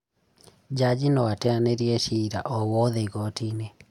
Jaji noateanĩrie ciira owothe igotiinĩ